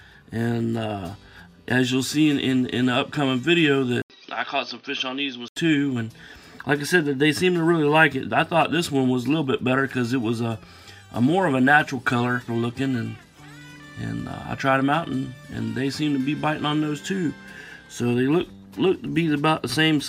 And, uh, as you'll see in, in, in the upcoming video that I caught some fish on these ones too and like I said that they seem to really like it I thought this one was a little bit better because it was a, a more of a natural color for looking and and uh, I tried them out and, and they seem to be biting on those too so they look look to be about the same